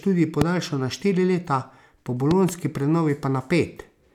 študij podaljšal na štiri leta, po bolonjski prenovi pa na pet.